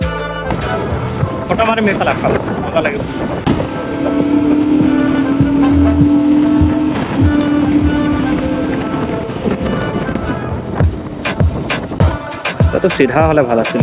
photo মানে মেখা লাগবে ভালো লাগে তো সিধা হলে ভাল আছিল